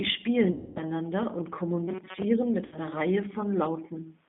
spielen miteinander und kommunizieren mit einer Reihe von Lauten.